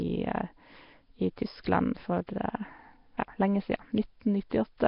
i i Tyskland for, ja, lenge sia, nitten nittiåtte.